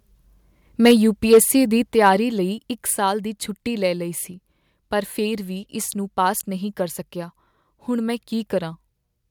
ਮੈਂ ਯੂ.ਪੀ.ਐੱਸ.ਸੀ. ਦੀ ਤਿਆਰੀ ਲਈ ਇੱਕ ਸਾਲ ਦੀ ਛੋਟੀ ਲੈ ਲਈ ਸੀ ਪਰ ਫਿਰ ਵੀ ਇਸ ਨੂੰ ਪਾਸ ਨਹੀਂ ਕਰ ਸਕੀਆ। ਹੁਣ ਮੈਂ ਕੀ ਕਰਾਂ?